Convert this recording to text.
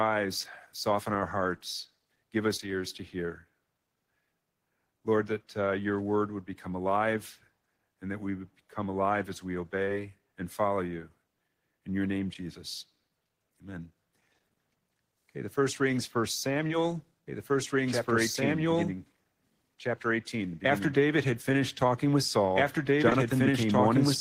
eyes, soften our hearts, give us ears to hear. Lord, that uh, your word would become alive and that we would become alive as we obey and follow you. In your name, Jesus. Amen. Okay, the first reading's First Samuel chapter 18, the beginning. After David had finished talking with Saul, Jonathan became one in spirit with